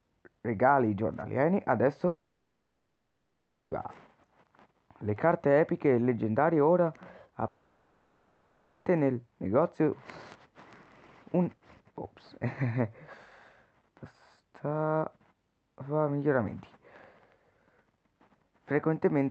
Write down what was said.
regali giornalieri adesso Le carte epiche e leggendarie ora nel negozio un ops sta fa miglioramenti frequentemente